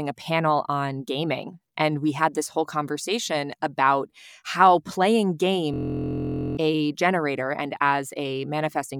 a panel on gaming and we had this whole conversation about how playing games a generator and as a manifesting